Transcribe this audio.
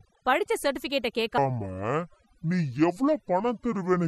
படிச்ச சர்டிஃபிகேட்ட கேக்காம நீ எவ்ளோ பணம் தருவேன்னு